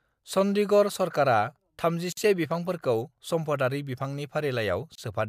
चंडीगढ़ सरकारा 31 बिफांफोरखौ सम्फदारि बिफांनि फारिलाइयाव सोफादों